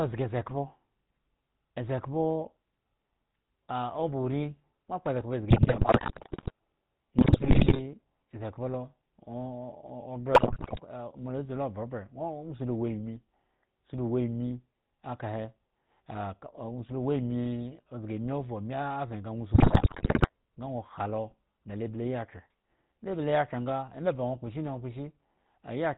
zga sekhpo esekhpoo oba ri ma kpo sekhpa zgi agbi aba nwo sii esekhpo lo nwoo o bre lo ma la zu lo ma obre bre o nwosi lo wu ami zga ami ovro ami vren nga nwo si lo wu ma nga nwo kha lo de le blu ayikre de bl yikre nga eme ba nwo kpo shine nwo kposi aykre